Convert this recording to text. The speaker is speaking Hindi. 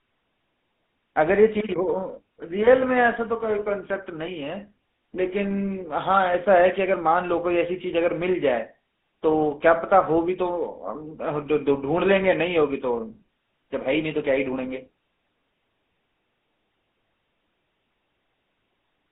अगर ये चीज हो रियल में ऐसा तो कोई कॉन्सेप्ट नहीं है लेकिन हाँ ऐसा है कि अगर मान लो कोई ऐसी चीज अगर मिल जाए तो क्या पता होगी तो हम ढू- ढू- ढूंढ लेंगे नहीं होगी तो जब है ही नहीं तो क्या ही ढूंढेंगे